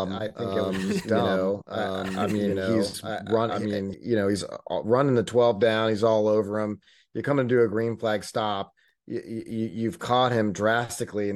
I, I think it was just dumb. Um, you know, I I mean, he's run, you know, he's uh, running the twelve down. He's all over him. You come and do a green flag stop you, have caught him drastically in